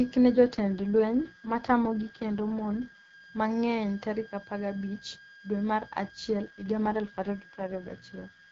chik ne jotend lweny matamogi kendo mon mang'eny tarik 15 dwe mar achiel higa mar 2021